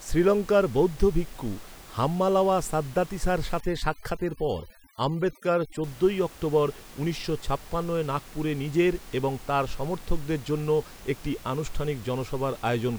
শ্রীলঙ্কার বৌদ্ধ ভিক্ষু হাম্মালাওয়া সাদ্দাতিসার সাথে সাক্ষাতের পর, আম্বেদকর চোদ্দই অক্টোবর উনিশশো ছাপ্পান্ন সালের নাগপুরে নিজের এবং তার সমর্থকদের জন্য একটি আনুষ্ঠানিক জনসভার আয়োজন